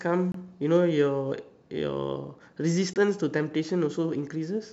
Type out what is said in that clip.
come you know your your resistance to temptation also increases